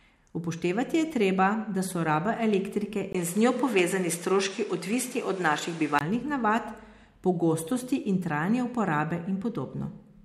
Upoštevati je treba, da so raba elektrike in z njo povezani stroški odvisni od naših bivalnih navad, pogostosti in trajanja uporabe in podobno.